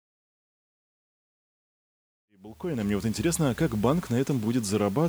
храниться обеспечение этого стейблкоина. Мне вот интересно, а как банк на этом будет зарабатывать?